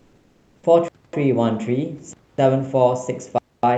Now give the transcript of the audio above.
four three one three seven four six